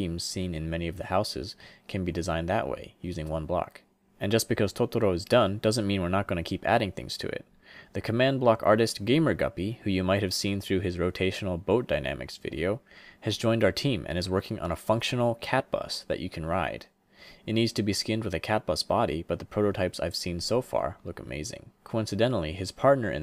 beams seen in many of the houses can be designed that way, using one block. And just because Totoro is done doesn't mean we're not going to keep adding things to it. The command block artist GamerGuppy, who you might have seen through his rotational boat dynamics video, has joined our team and is working on a functional cat bus that you can ride. It needs to be skinned with a cat bus body, but the prototypes I've seen so far look amazing. Coincidentally, his partner in